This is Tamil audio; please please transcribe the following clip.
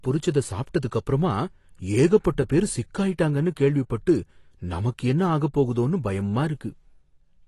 பொரிச்சத சாப்டதுக்கப்பறமா ஏகப்பட்ட பேரு சிக்காயிட்டாங்கனு கேள்விப்பட்டு நமக்கு என்ன ஆகப்போகுதோனு பயமா இருக்கு.